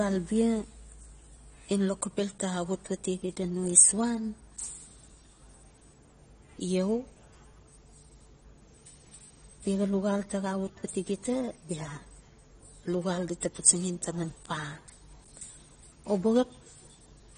luxal bia lokobel ta awatwati xide no isuan? Iau bia xa luxal ta xa awatwati gita bia luxal dita puchaxi taman pa. U ba xap,